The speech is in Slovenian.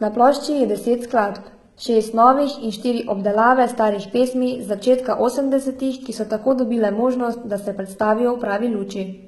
Na plošči je deset skladb, šest novih in štiri obdelave starih pesmi z začetka osemdesetih, ki so tako dobile možnost, da se predstavijo v pravi luči.